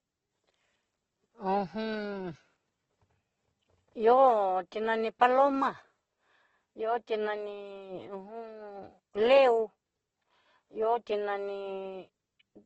ihó ti nani paloma, ihó ti nani uj leú, ihó ti nani